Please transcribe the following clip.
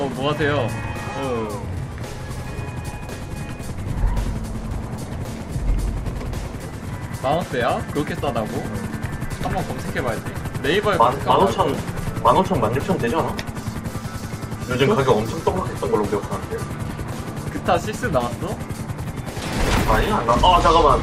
어, 뭐 하세요? 어. 마우스야? 그렇게 싸다고? 한번 검색해봐야지. 네이버에 만, 만 오천, 만 오천, 만 육천 되잖아 요즘 그? 가격 엄청 떡락했던 걸로 기억하는데. 그타 실수 나왔어? 아니, 안 나. 아, 잠깐만.